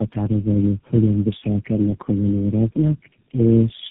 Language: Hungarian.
meghatározza hogy ők hogyan viselkednek, hogyan éreznek, és